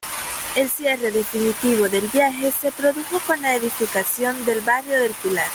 El cierre definitivo del viaje se produjo con la edificación del Barrio del Pilar.